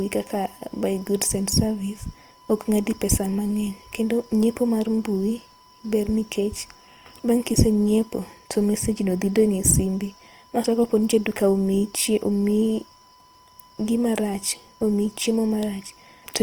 kaka buy goods and service ok ng'adi pesa mang'eny kendo ngiepo mar mbui ber nikech bang' ki isengiepo to message no dhi donjo e simbi. omiyi gi marach, omiyi chiemo ma rach tio